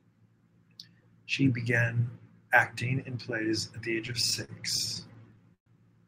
She began acting in plays at the age of six.